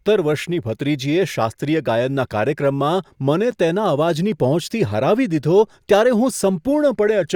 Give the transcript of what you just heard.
સત્તર વર્ષની ભત્રીજીએ શાસ્ત્રીય ગાયનનાં કાર્યક્રમમાં મને તેના અવાજની પહોંચથી હરાવી દીધો ત્યારે હું સંપૂર્ણપણે